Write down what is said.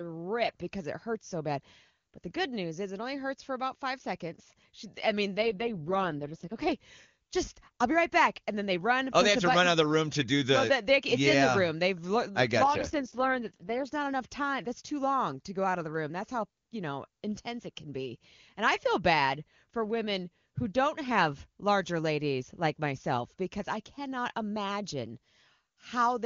or rip because it hurts so bad. But the good news is it only hurts for about five seconds. She, I mean, they they run. They're just like, okay, just I'll be right back, and then they run. Oh, they have to button. run out of the room to do the. No, they, they, it's yeah. in the room. They've lo- gotcha. long since learned that there's not enough time. That's too long to go out of the room. That's how you know intense it can be. And I feel bad for women who don't have larger ladies like myself because I cannot imagine how